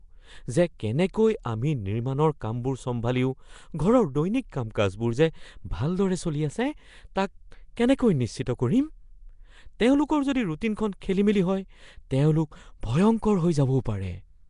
যে কেনেকৈ আমি নিৰ্মাণৰ কামবোৰ চম্ভালিও ঘৰৰ দৈনিক কাম-কাজবোৰ যে ভালদৰে চলি আছে তাক কেনেকৈ নিশ্চিত কৰিম। তেওঁলোকৰ যদি ৰুটিনখন খেলিমেলি হয় তেওঁলোক ভয়ংকৰ হৈ যাবও পাৰে।